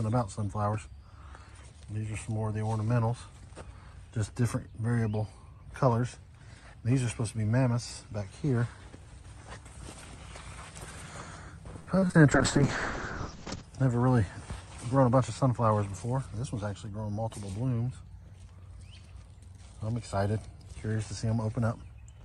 about sunflowers. These are some more of the ornamentals. Just different variable colors. These are supposed to be mammoths back here. Oh, that's interesting. Never really grown a bunch of sunflowers before. This one's actually grown multiple blooms. I'm excited. Curious to see them open up.